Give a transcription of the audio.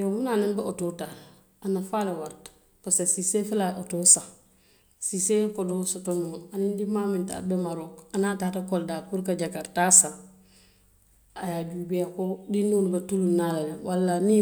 ye a tinna nbe woto taa la, a nafaa le warata. Kaatu siisee fele a ye wotoo saŋ, siisee ye kodoo soto le nuŋ, a niŋ ndinmaa muŋ taata marok aniŋ a taata nuŋ kolidaa a lafita jakaritaa le saŋ. A ye a juubee ko dindiŋolu be tuluŋ na a la le, waraŋ niŋ